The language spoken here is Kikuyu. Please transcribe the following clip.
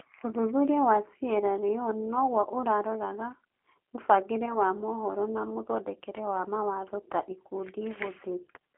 ũthuthuria wa Sieraloni noguo ũraroraga mũbangĩre wa mohoro na mũthondekere wa mawatho ta ikundi hũthĩri.